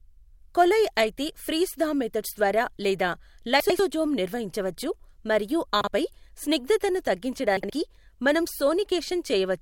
కొలై అయితే freeze thaw methods ద్వారా లేదా లైసోజోమ్ నిర్వహించవచ్చు మరియు ఆపై స్నిగ్ధతను తగ్గంచడానికి మనం సోనికేషన్ చేయవచ్చు.